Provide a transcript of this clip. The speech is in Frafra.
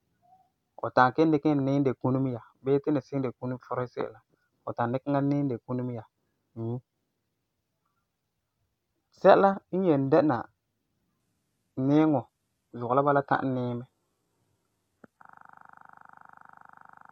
bo